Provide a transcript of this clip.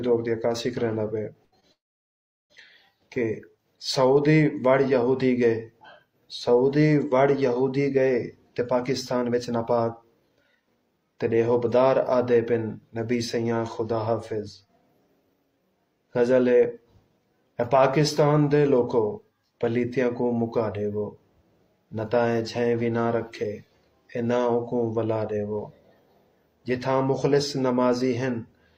दौर की अक्सी करना पे कि सऊदी वड़ यहूदी गए सऊदी वड़ यहूदी गए तो पाकिस्तान विच नापाक ते डेहो बदार आदे पिन नबी सैया खुदा हाफिज गजल है पाकिस्तान दे लोको पलीतियाँ को मुका देवो नताएं रखे भी ना रखे फिनाकुम वला देवो जिथा मुखलिस नमाजी हैं